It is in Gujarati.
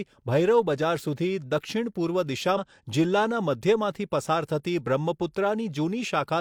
ભૈરવ બજાર સુધી દક્ષિણ પૂર્વ દિશામાં જિલ્લાના મધ્યમાંથી પસાર થતી બ્રહ્મપુત્રાની જૂની શાખા